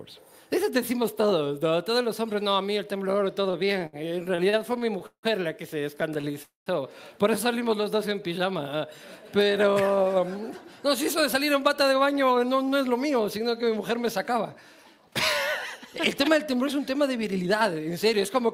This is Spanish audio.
Eso decimos todos, todos los hombres, no, a mí el temblor, todo bien. Eh, en realidad fue mi mujer la que se escandalizó. Por eso salimos los dos en pijama. Pero, mm, nos hizo de salir en bata de baño no, no es lo mío, sino que mi mujer me sacaba. El tema del temblor es un tema de virilidad, en serio. Es como